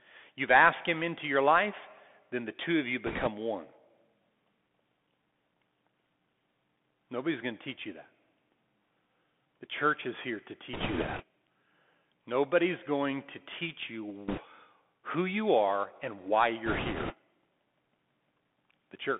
you've asked Him into your life, then the two of you become one. Nobody's going to teach you that. The church is here to teach you that. Nobody's going to teach you who you are and why you're here. The